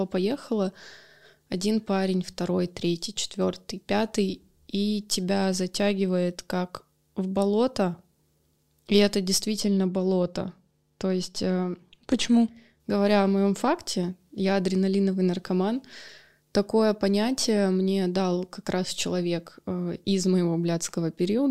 пошло-поехало. Один парень, второй, третий, четвертый, пятый, и тебя затягивает как в болото, и это действительно болото. То есть... Э, Почему? Говоря о моем факте, я адреналиновый наркоман, такое понятие мне дал как раз человек э, из моего блядского периода